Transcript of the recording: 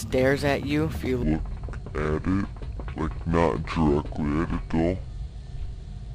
stares at you if you look at it, like not directly at it though.